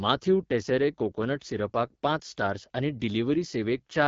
Matthew टेसेरे coconut सिरपाक पांच स्टार्स आनी डिलिव्हरी सेवेक चार